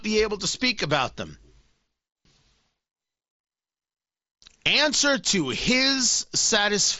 be able to speak about them. Answer to his satisfaction.